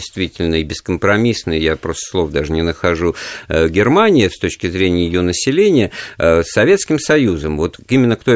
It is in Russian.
действительно и бескомпромиссной, я просто слов даже не нахожу, э, Германия с точки зрения ее населения, э, с Советским Союзом. Вот именно к той